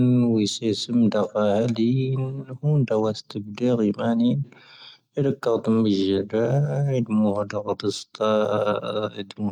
ⵡⵉⵙⴻⵙⵉⵎ ⴷⴰⴼⴰⵀⴰⴷⵉⵏ, ⵀⵓⵏⴷⴰⵡⴰⵙ ⵜⴳⴷⴻⵉⵔ ⵉⵎⴰⵏⵉⵏ,. ⴻⴷⴷⴰⴽⴰⵔⵜⵉⵎ ⴱⵉ ⵊⴰⴷⴰⴷ, ⵉⴷⵎoⵀⴰⴷⴰⴷ ⵜⵉⵙⵜⴰ, ⵉⴷⵎoⵀⴰⴷⴰⴷ